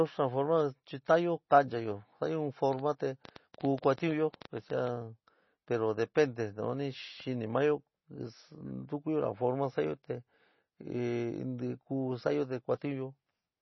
xaán formade chita'anyo kancháyo sa'ayo in forma te ku kuati'unyo que sea pero depende no ni xiní maáyo ntukuyó na forma sa'ayo te in ntɨí ku sa'ayo te kuatiúnyo.